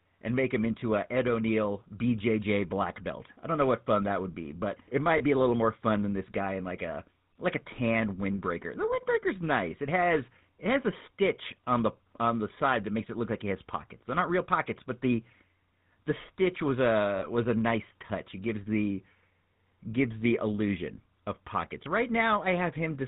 and make him into a Ed O'Neill BJJ black belt. I don't know what fun that would be, but it might be a little more fun than this guy in like a like a tan windbreaker. The windbreaker's nice. It has it has a stitch on the on the side that makes it look like he has pockets. They're not real pockets, but the the stitch was a was a nice touch. It gives the gives the illusion of pockets. Right now, I have him